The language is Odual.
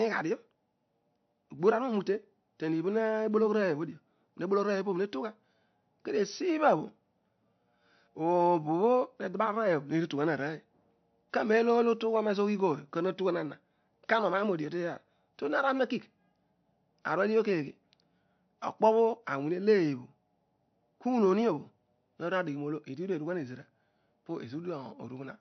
urion gha dio edi ighaor rughadeo rootrute ten ibho rebologh rooy blo dio bobo netugha pedio esnoha blo obote tabalghu bho pobo hetugha rooy kanen olo eedi netrugha ana ta- a onawio roodighi otohigh aar tohragh zina okigh aar obho adighiobbo ke ghe okpbho awong te lee obho kunon obho radigh raa oho edi iruedio erughan ezira po ezira kruedio orughua